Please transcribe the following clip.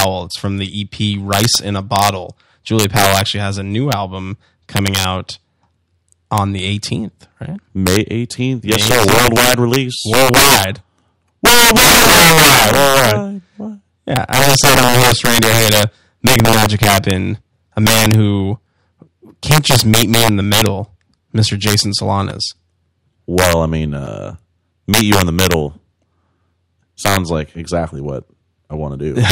Powell. It's from the EP Rice in a Bottle. Julia Powell actually has a new album coming out on the 18th, right? May 18th. Yes, May 18th. sir. Worldwide release. Worldwide. Worldwide. Worldwide. Worldwide. Worldwide. Yeah, as I said, I'm your host, Randy Ojeda, making the magic happen. A man who can't just meet me in the middle, Mr. Jason Solanas. Well, I mean, uh, meet you in the middle sounds like exactly what I want to do.